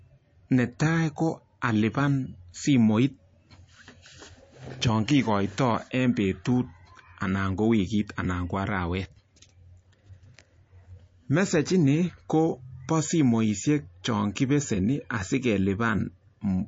netai ko alipan simoit cho kikoitoi eng petut anan eng wiki anan eng arawet. Mesage ini kobo simishek chon kibeseni asikelipan